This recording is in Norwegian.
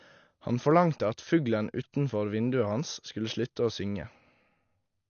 Han forlangte at fuglen utenfor vinduet hans skulle slutte å synge.